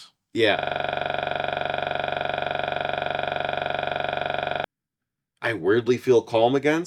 Yeah, I weirdly feel calm against.